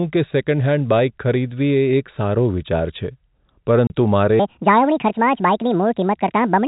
કે second hand bike ખરીદવી એ એક સારો વિચાર છે, પરંતુ મારે જાળવણી ખર્ચમાં જ બાઇકની મૂળ કિંમત કરતાં બમણી